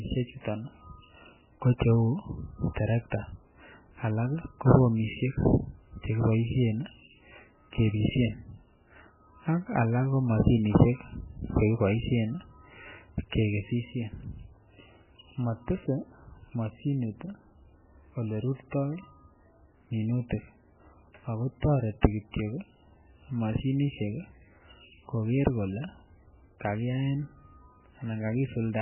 ko cheu terekta alak ko bomisiek Che kiboisien kebisyen ak alak ko mashinisiek Che keboisien kekesisien motese mashinit Ole rurtoi minutik ako toreti Kityo mashinisiek koger kole kakiyaen